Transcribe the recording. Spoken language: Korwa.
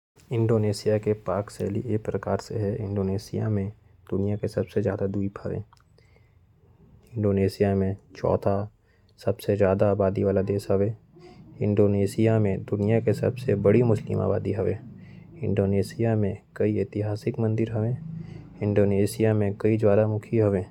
इंडोनेशिया के पाक शैली ये प्रकार से है। इंडोनेशिया दक्षिण पूर्व एशिया और ओशिनिया में स्थित एक विशाल देश है। यह दुनिया का चौथा सबसे ज़्यादा आबादी वाला देश है। इंडोनेशिया में द्वीप हैं इसकी राजधानी जकार्ता है इंडोनेशिया के बारे में कुछ खास बातें।